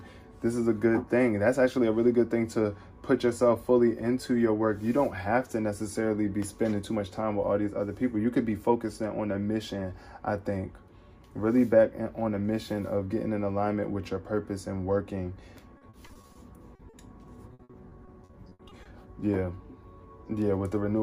This is a good thing. That's actually a really good thing to put yourself fully into your work. You don't have to necessarily be spending too much time with all these other people. You could be focusing on a mission, I think. Really back on a mission of getting in alignment with your purpose and working. Yeah. Yeah, with the renewal